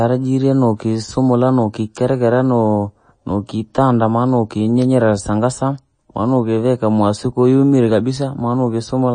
arajire, nokisumura, nokikerkera, no- nokitanda maana nokunyenyera sangasa, maa nokivikaa mwaswii kooyumiree kabisaa maa nokisumla,